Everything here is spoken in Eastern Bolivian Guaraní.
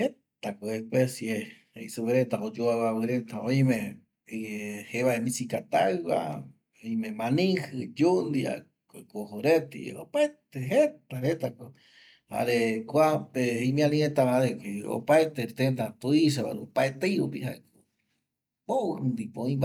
jetako especie jei supereta oyoavƚavƚ reta oime jevae misikataƚva, majijƚ, yundia, kojoreti opaete jeta retako jare kuape imiari retava de que opaete tëta tuisava rupi opaetei rupi jaeko mbovƚ ndipo öi